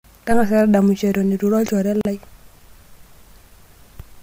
Tang'asa tadamisho eton etu iro olchore lai.